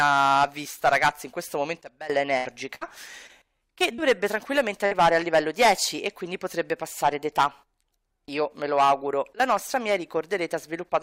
appena vista, ragazzi, in questo momento è bella energica, che dovrebbe tranquillamente arrivare al livello 10 e quindi potrebbe passare d'età. Io me lo auguro. La nostra Mia, ricorderete, ha sviluppato